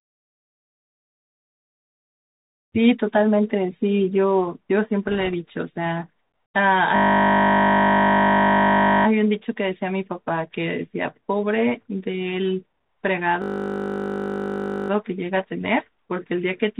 Sí, totalmente, sí, yo, yo siempre le he dicho, o sea, ah, hay un dicho que decía mi papá, que decía, pobre del fregado que llega a tener, porque el día que